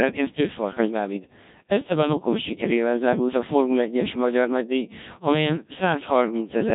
szerkesztő Farkas Dávid. Esteban Okon sikerével zárult a Formula 1-es magyar nagydíj, amelyen 130 ezer